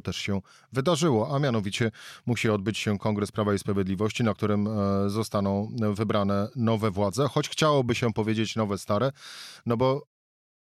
też się wydarzyło, a mianowicie musi odbyć się Kongres Prawa i Sprawiedliwości, na którym e, zostaną wybrane nowe władze, choć chciałoby się powiedzieć nowe stare, no bo raczej nie będzie